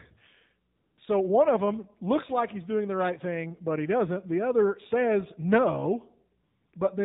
so one of them looks like he's doing the right thing, but he doesn't. The other says no, but then